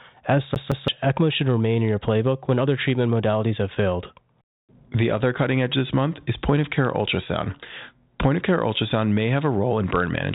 As such, ECMO should remain in your playbook when other treatment modalities have failed. The other cutting edge this month is point of care ultrasound. Point of care ultrasound may have a role in burn management.